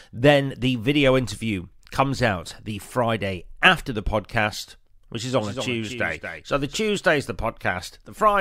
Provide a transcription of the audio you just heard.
then the video interview comes out the Friday after the podcast which is on a Tuesday. So the Tuesday is the podcast, the Friday